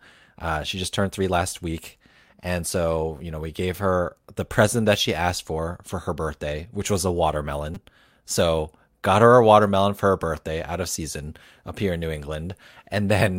uh, she just turned three last week, and so, you know, we gave her the present that she asked for for her birthday, which was a watermelon. So, got her a watermelon for her birthday out of season up here in New England. And then